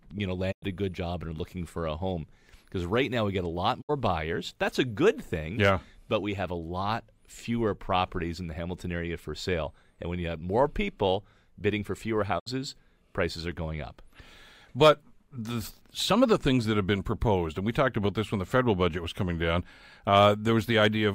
you know landed a good job and are looking for a home. Because right now we get a lot more buyers. That's a good thing. Yeah. But we have a lot fewer properties in the Hamilton area for sale. And when you have more people bidding for fewer houses, prices are going up. But the, some of the things that have been proposed, and we talked about this when the federal budget was coming down, uh, there was the idea of,